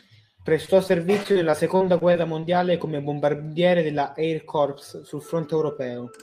Prestò servizio nella seconda guerra mondiale come bombardiere della Air Corps sul fronte europeo.